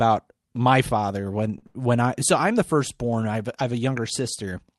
about my father when when I so I'm the firstborn. I've I've a younger sister,